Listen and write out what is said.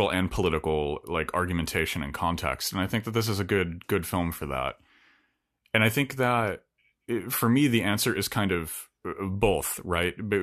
and political like argumentation and context and i think that this is a good good film for that and i think that it, eh, for me the answer is kind of eh, both right